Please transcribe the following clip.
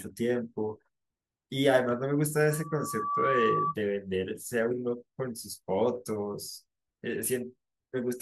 tiempo. Y además no me gusta ese concepto de, de venderse a uno con sus fotos. Eh, sien- me gustan